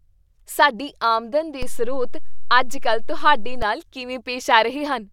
ਸਾਡੀ ਆਮਦਨ ਦੇ ਸਰੋਤ ਅੱਜ ਕੱਲ੍ਹ ਤੁਹਾਡੇ ਨਾਲ ਕਿਵੇਂ ਪੇਸ਼ ਆ ਰਹੇ ਹਨ?